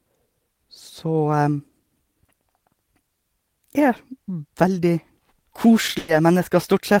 Så Er veldig koselige mennesker, stort